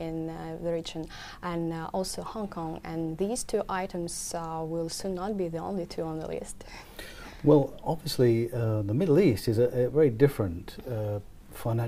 in uh, the region, and also Hong Kong. And these two items will soon not be the only two on the list. Well, obviously, uh, the Middle East is a, a very different uh, financial